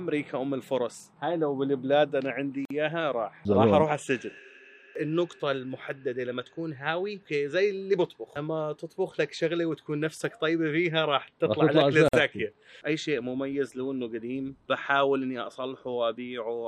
امريكا ام الفرص هاي لو بالبلاد انا عندي اياها راح زلوة. راح اروح السجن النقطة المحددة لما تكون هاوي زي اللي بطبخ لما تطبخ لك شغلة وتكون نفسك طيبة فيها راح تطلع لك زاكية أي شيء مميز لو إنه قديم بحاول إني أصلحه وأبيعه